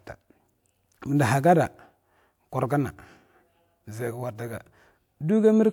Mdaha da kurgna, mzegwarta, duge mir